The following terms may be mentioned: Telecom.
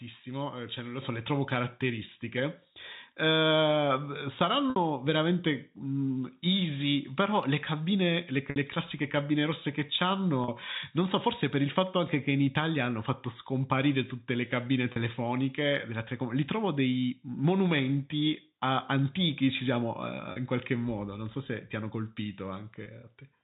tantissimo, Eh, cioè non lo so, le trovo caratteristiche, eh, saranno veramente mh, easy, però le cabine, le, le classiche cabine rosse che c'hanno non so, forse per il fatto anche che in Italia hanno fatto scomparire tutte le cabine telefoniche della Telecom, li trovo dei monumenti a- antichi, diciamo, in qualche modo. Non so se ti hanno colpito anche a te.